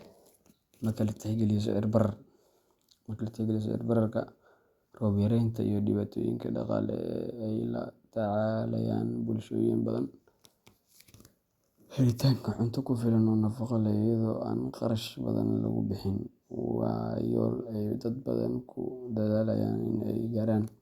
marka la tixgeliyo sicir bararka, roob yaraanta, iyo dhibaatooyinka dhaqaale ee ay la tacaalayaan bulshooyin badan. Helitaanka cunto ku filan oo nafaqo leh iyadoo aan kharash badan lagu bixin waa yool ay dad badan ku dadaalayaan in ay gaaraan.